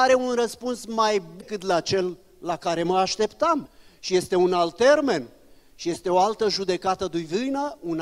are un răspuns mai decât la cel la care mă așteptam. Și este un alt termen, și este o altă judecată divină, un